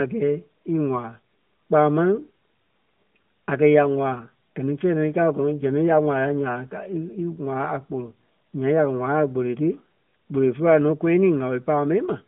a gɛɛ í waa kpaa máŋ, a kɛ̀ ya waa gɛ ni fɛ̂ɛ nɔ í káa a gɔ́lɔŋɔɔ zɛŋ ti ya waa la nya ɓa ga í- í- waa a kpolo. Nyaŋ ya kɛ waa a gboloi ti, gbolo fe pai nɔ kɔyanii ŋáɔ páa mɛni